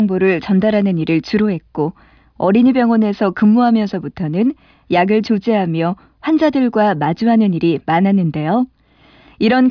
정보를 전달하는 일을 주로 했고 어린이병원에서 근무하면서부터는 약을 조제하며 환자들과 마주하는 일이 많았는데요. 이런